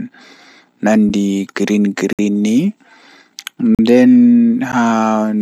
waɗi cuɓoraaji ngal ngam mi yiɗi